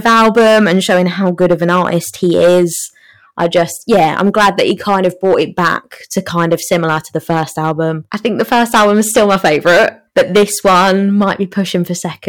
of album and showing how good of an artist he is. I just, yeah, I'm glad that he kind of brought it back to kind of similar to the first album. I think the first album is still my favourite, but this one might be pushing for second.